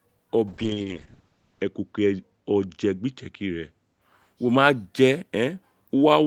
obeo eyen ekoko oje gbi itsekiri reen wo ma je o wa